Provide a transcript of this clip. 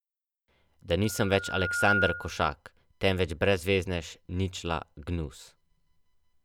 Da nisem več Aleksander Košak, temveč brezveznež, ničla, gnus.